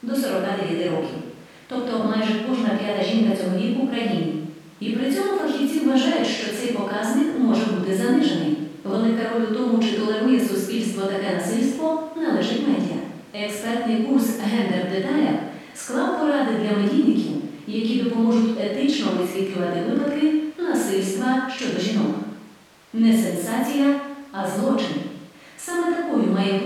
до 49 років, тобто майже кожна п'ята жінка цього віку в країні. І при цьому фахівці вважають, що цей показник може бути занижений. Велика роль у тому, чи толерує суспільство таке насильство, належить медіа. Експертний курс Гендер в деталях склав поради для медійників, які допоможуть етично висвітлювати випадки насильства щодо жінок. Не сенсація, а злочин. Саме такою має